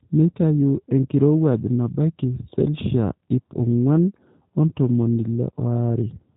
Neitayu enkirowuaj nabaiki selshia iip ongwaan ontomoni ile oaree.